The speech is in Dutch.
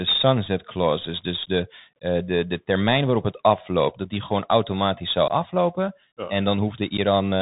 sunset clauses, dus de, eh, de, de termijn waarop het afloopt, dat die gewoon automatisch zou aflopen. En dan hoefde Iran eh,